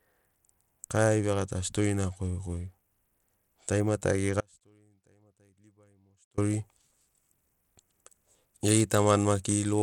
kaivegata storina korikori tarima tari geri stori gegitamani maki logo